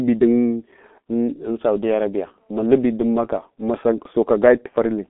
lubidun saudiya arabiyah malubi dun makkah masa sokakai tufarale